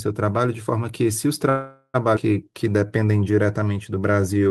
seu trabalho, de forma que se os trabalhos aqui que dependem diretamente do Brasil